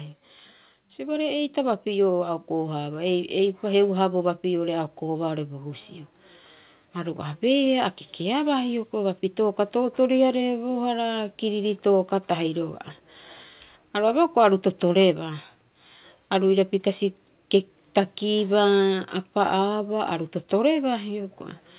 Sa bare eta papi'oo oa a okoo- haabaa, ei, ei, heuaha bo bapi oo'ore a o koobaa oo'ore bo husio. Aru abeea, a kekeabaa hioko'i bapi tooka tootoori- hareebohara, kiriri tooka tahi roga'a. Aru abee hioko'i aru totorebaa. Aru irapikasi ke takibaa, a pa'aabaa aru totorebaa hioko'i.